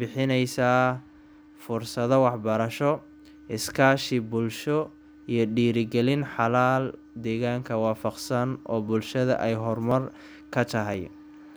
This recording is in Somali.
bixinayaa fursado waxbarasho, iskaashi bulsho, iyo dhiirrigelin xalal deegaanka waafaqsan oo bulshada ay hormar ka tahay.